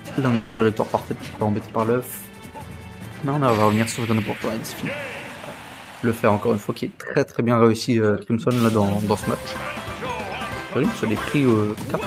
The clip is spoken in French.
L'un des trajectoires parfaites, je suis pas embêté par l'œuf. Non, on va revenir sur un pour Le faire encore une fois qui est très très bien réussi euh, Crimson là dans, dans ce match. Ça des pris 4 euh, ou